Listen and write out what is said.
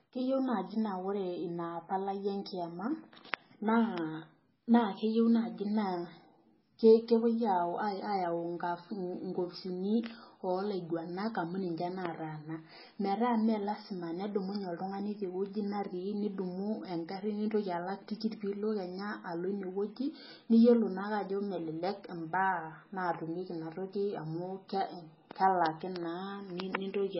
Keyieu naaji naa ore ina palai enkiama, naa keyieu naaji nepoi ayau nkopisini olaiguanak amu ninche nataasa ,metaa mee lasima nedumunye oltungani teweji netii nidumunye nintoki alak tikitam pee intoki kenya alo ineweji niyiolo naake ajo melelek imbaa natumieki inatoki amu kelaki naa nintoki